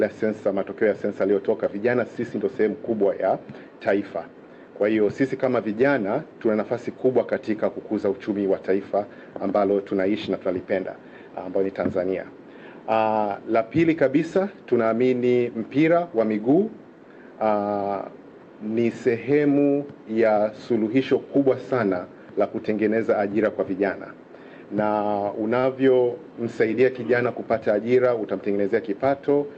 sensa, matokeo ya sensa yaliyotoka vijana sisi ndio sehemu kubwa ya taifa. Kwa hiyo sisi kama vijana tuna nafasi kubwa katika kukuza uchumi wa taifa ambalo tunaishi na tunalipenda, ambao ni Tanzania. Uh, la pili kabisa tunaamini mpira wa miguu uh, ni sehemu ya suluhisho kubwa sana la kutengeneza ajira kwa vijana, na unavyomsaidia kijana kupata ajira utamtengenezea kipato,